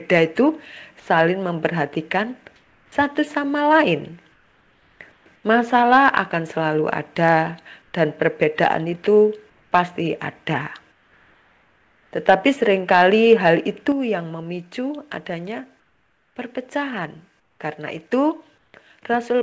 itu saling memperhatikan satu sama lain. Masalah akan selalu ada, dan perbedaan itu pasti ada. Tetapi seringkali hal itu yang memicu adanya perpecahan. Karena itu, Rasul Paulus